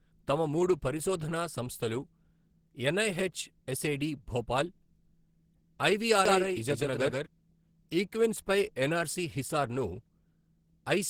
తమ మూడు పరిశోధనా సంస్థలు ఎన్ఐహెచ్ఎస్ఏడి భోపాల్, ఐవిఆర్ఐ ఇజత్నగర్, ఈక్విన్స్పై ఎన్ఆర్సి హిసార్ ను